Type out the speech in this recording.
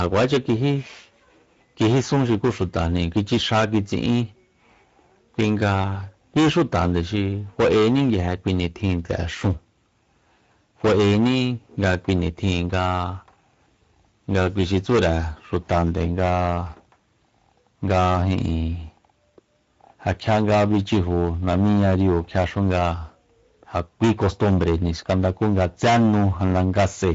ja kuacha kijí kijísun xuku xutajni kitsixa kitsi'in kui nga kuí xutande xi fa'ení nguije kui nitjin tse'e xúun fa'ení nga kui nitjin nga- nga kui xi tsure xuta nde nga- nga ijin ja kjia nga bichiju namíña diu kjia xu nga ja kui kostumbrejni skanga kúngatsé nu janda nga s'ae